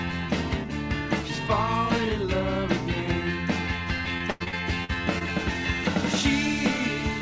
She's falling.